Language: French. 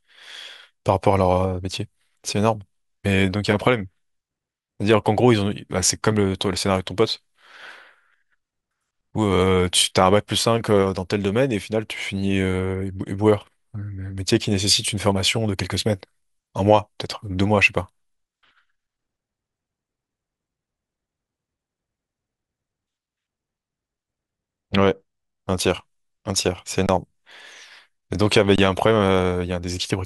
par rapport à leur euh, métier. C'est énorme. Et donc il y a un problème. C'est-à-dire qu'en gros, ils ont... bah, c'est comme le, toi, le scénario de ton pote, où euh, tu as un bac plus 5 euh, dans tel domaine et au final tu finis euh, ébou- éboueur. Un métier qui nécessite une formation de quelques semaines. Un mois, peut-être deux mois, je sais pas. Ouais, un tiers. Un tiers, c'est énorme. Et donc, il y a, il y a un problème, euh, il y a un déséquilibre